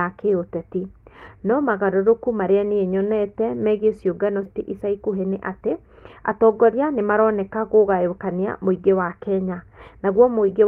ya kĩ-ũteti, no mogarũrũku marĩa niĩ nyonete nĩ ciũngano kĩ-ũteti ica ikuhĩ nĩ atĩ, atongoria nĩ maroneka kũgayũkania mũingĩ wa Kenya, naguo mũingĩ